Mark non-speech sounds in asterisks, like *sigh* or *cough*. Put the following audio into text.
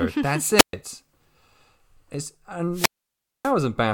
*laughs* that's it. It's, and showers and baths